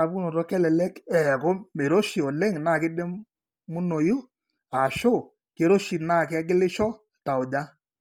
enapukunoto kelelek eeku meiroshi oleng naa keidimunoyu, ashu keiroshi naa kegilisho tauja.